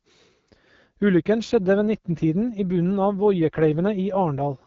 Ulykken skjedde ved 19-tiden i bunnen av Voiekleivene i Arendal.